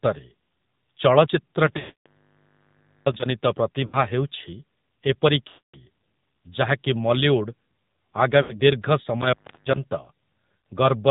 ମତରେ, 'ଚଳଚ୍ଚିତ୍ରଟିର ଜନିତ ପ୍ରତିଭା ହେଉଛି ଏପରି ଯାହାକି 'ମଲିଉଡ଼୍' ଆଗାମୀ ଦୀର୍ଘ ସମୟ ପର୍ଯ୍ୟନ୍ତ ଗର୍ବର